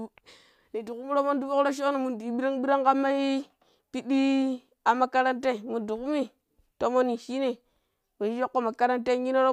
nidi kumu tomon ti fuck reccono midi yu ɓiran ɓira kammai piddi, an makarantai mundi kumi tomonni shine wei shi cocko makarantai yino